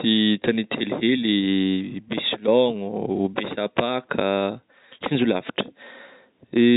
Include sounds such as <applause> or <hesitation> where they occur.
misy tanety helihely Besilaogno, Besapàka, Tsinjolavitra, <hesitation>